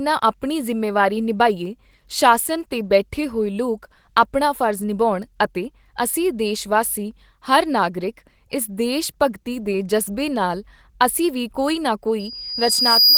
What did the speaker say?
ਆਪਣੀ ਜ਼ਿੰਮੇਵਾਰੀ ਨਿਭਾਈਏ, ਸ਼ਾਸਨ ਤੇ ਬੈਠੇ ਹੋਏ ਲੋਕ ਆਪਣਾ ਫਰਜ਼ ਨਿਭਾਉਣ ਅਤੇ ਅਸੀਂ ਦੇਸ਼ਵਾਸੀ, ਹਰ ਨਾਗਰਿਕ, ਇਸ ਦੇਸ਼ ਭਗਤੀ ਦੇ ਜਜ਼ਬੇ ਨਾਲ, ਅਸੀਂ ਵੀ ਕੋਈ ਨਾ ਕੋਈ ਰਚਨਾਤਮਕ